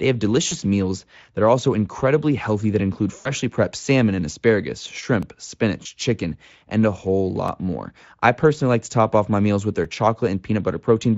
They have delicious meals that are also incredibly healthy that include freshly prepped salmon and asparagus, shrimp, spinach, chicken, and a whole lot more. I personally like to top off my meals with their chocolate and peanut butter protein